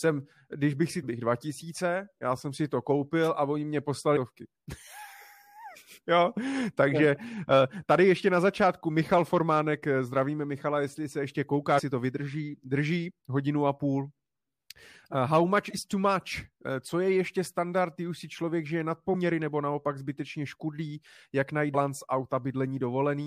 jsem, když bych si bych 2000, já jsem si to koupil a oni mě poslali stovky. jo? Takže eh, tady ještě na začátku Michal Formánek, eh, zdravíme Michala, jestli se ještě kouká jestli to vydrží, drží hodinu a půl. Eh, how much is too much? Co je ještě standard? už si člověk, že je nad poměry nebo naopak zbytečně škudlí, jak najít balans auta, bydlení, dovolený.